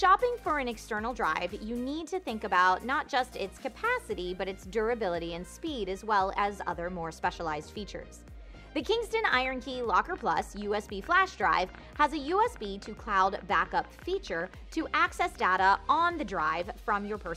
shopping for an external drive, you need to think about not just its capacity, but its durability and speed, as well as other more specialized features. The Kingston IronKey Locker Plus USB flash drive has a USB to cloud backup feature to access data on the drive from your personal